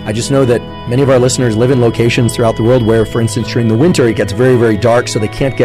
I just know that many of our listeners live in locations throughout the world where, for instance, during the winter it gets very, very dark, so they can't get